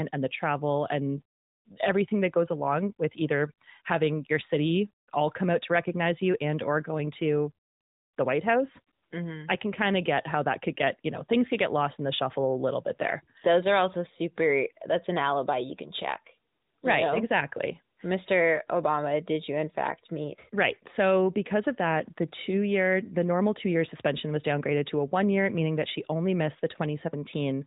and the travel and everything that goes along with either having your city all come out to recognize you and or going to the White House. Mm-hmm. I can kind of get how that could get, you know, things could get lost in the shuffle a little bit there. Those are also super, that's an alibi you can check. You right, know? exactly. Mr. Obama did you in fact meet? Right. So because of that, the two year, the normal two year suspension was downgraded to a one year, meaning that she only missed the 2017